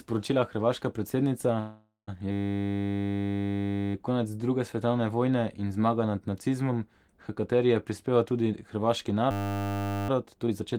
sporočila hrvaška predsednica, je konec druge svetovne vojne in zmaga nad nacizmom, h kateri je prispeval tudi hrvaški narod, tudi začetek enega najbolj tragičnih poglavij